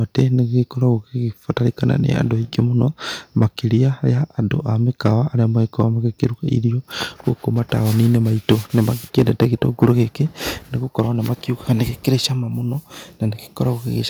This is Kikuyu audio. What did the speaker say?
atĩ nĩgĩkoragwo gĩgĩbataranĩkana nĩ andũ aingĩ mũno makĩrĩa andũ mũno makĩrĩa ya andũ a mĩkawa arĩa magĩkoragwo magĩkĩruga irio gũkũ mataoni-inĩ maitũ ,nĩ magĩkĩendete gĩtũngũrũ gĩkĩ nĩ gũkorwo nĩ makĩũgaga nĩ gĩkĩrĩ cama mũno na nĩgĩkoragwo